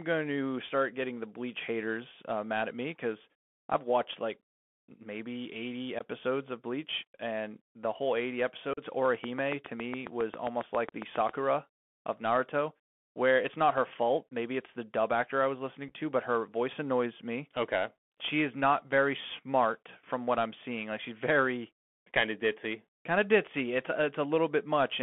going to start getting the Bleach haters uh, mad at me because I've watched like maybe 80 episodes of Bleach, and the whole 80 episodes, Orihime to me was almost like the Sakura of Naruto, where it's not her fault. Maybe it's the dub actor I was listening to, but her voice annoys me. Okay. She is not very smart from what I'm seeing. Like she's very kind of ditzy kind of ditzy. It's it's a little bit much,